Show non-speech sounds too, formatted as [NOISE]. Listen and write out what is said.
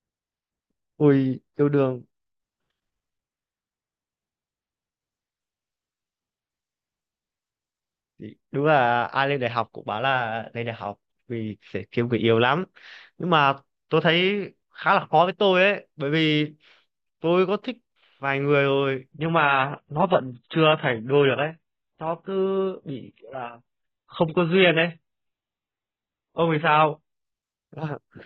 ui yêu đương đúng là ai lên đại học cũng bảo là lên đại học vì sẽ kiếm người yêu lắm nhưng mà tôi thấy khá là khó với tôi ấy bởi vì tôi có thích vài người rồi nhưng mà nó vẫn chưa thành đôi được ấy nó cứ bị kiểu là không có duyên ấy ông thì sao [LAUGHS]